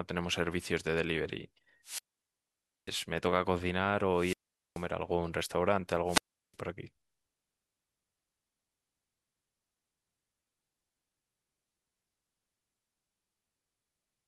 no tenemos servicios de delivery. me toca cocinar o comer a algún restaurante, a algún por aquí.